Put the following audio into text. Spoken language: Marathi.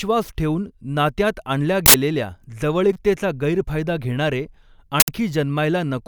विश्वास ठेऊन नात्यांत आणल्या गेलेल्या जवळीकतेचा गैरफायदा घेणारे आणखी जन्मायला नकोत.